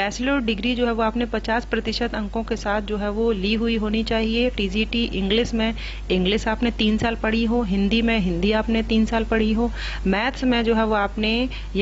bachelor degree जो है वो आपने 50 प्रतिशत अंकों के साथ जो है वो ली हुई होनी चाहिए टीजीटी इंग्लिश में इंग्लिश आपने तीन साल पढ़ी हो हिंदी में हिंदी आपने तीन साल पढ़ी हो मैथ्स में जो है वो आपने